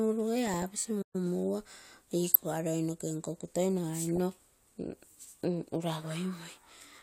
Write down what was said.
mum muguo igikoga loi noke nkomino toi uragoimui.